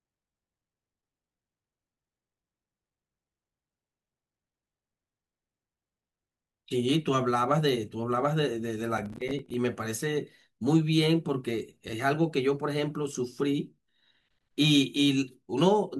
sí, tú hablabas de, tú hablabas de, de, de la D y me parece muy bien porque es algo que yo, por ejemplo, sufrí y, y uno